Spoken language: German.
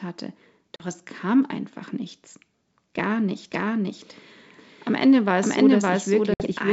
hatte. es kam einfach nichts. Gar nicht. Am Ende war es so, dass ich wirklich